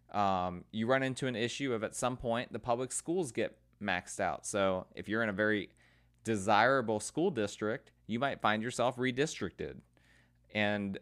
Um, you run into an issue of at some point the public schools get maxed out. So if you're in a very desirable school district, you might find yourself redistricted, and